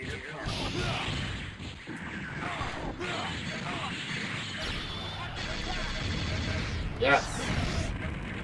Yes.